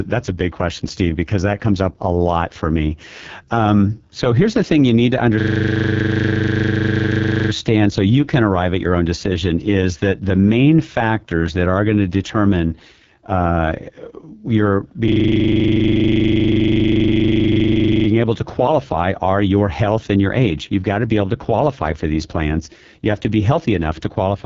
that's a big question, Steve, because that comes up a lot for me. Um, so here's the thing you need to understand so you can arrive at your own decision is that the main factors that are going to determine uh, you're being able to qualify are your health and your age. You've got to be able to qualify for these plans. You have to be healthy enough to qualify.